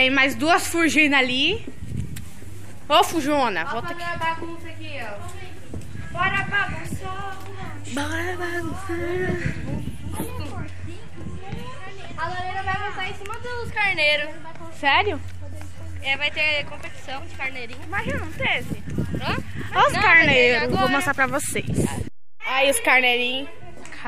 mais duas fugindo ali. Ô, Fujona, volta aqui. Bora bagunça aqui, ó. Bora bagunça. Bora bagunçar. A Lorena vai montar em cima dos carneiros. Sério? É, vai ter competição de carneirinho. Imagina, não teve? Olha os carneiros, vou mostrar pra vocês. Aí os carneirinhos.